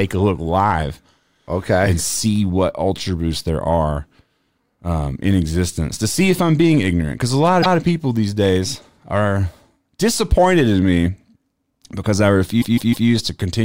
a look live, okay, and see what Ultra Boosts there are um, in existence to see if I'm being ignorant because a lot of people these days are disappointed in me because I refused to continue